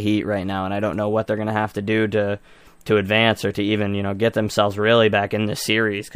Heat right now, and I don't know what they're gonna have to do to to advance or to even you know get themselves really back in this series.